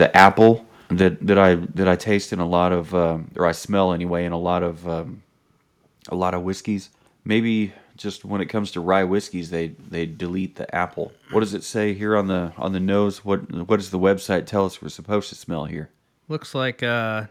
the apple that that I that I taste in a lot of um, or I smell anyway in a lot of um, a lot of whiskeys. Maybe just when it comes to rye whiskeys, they they delete the apple. What does it say here on the on the nose? What what does the website tell us we're supposed to smell here? Looks like uh,